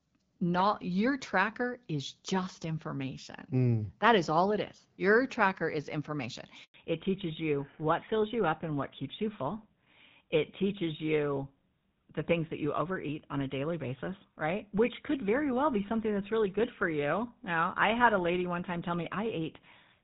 not your tracker is just information. Mm. That is all it is. Your tracker is information. It teaches you what fills you up and what keeps you full. It teaches you the things that you overeat on a daily basis, right? Which could very well be something that's really good for you. Now, I had a lady one time tell me I ate